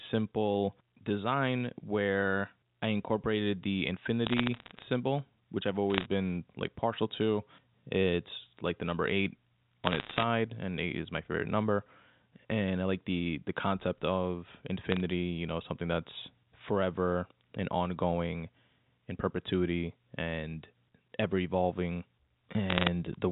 simple design where I incorporated the infinity symbol, which I've always been like partial to. It's like the number eight on its side, and eight is my favorite number. And I like the the concept of infinity, you know, something that's forever and ongoing in perpetuity and ever evolving and the